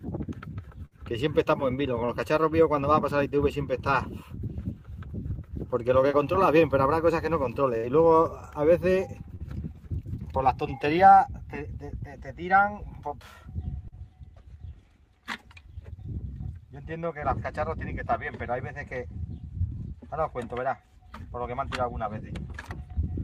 que siempre estamos en vilo con los cacharros vivos cuando va a pasar la ITV siempre está porque lo que controla bien pero habrá cosas que no controle y luego a veces por las tonterías te, tiran. Yo entiendo que las cacharros tienen que estar bien, pero hay veces que. Ahora os cuento, verás, por lo que me han tirado algunas veces.